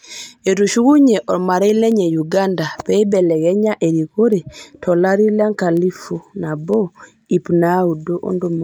Etushukunye ormarei lenye Uganda peibelekenya erikore to lari lenkalifu nabo iip naaduo ontomoni